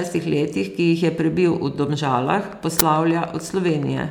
šestih letih, ki jih je prebil v Domžalah, poslavlja od Slovenije.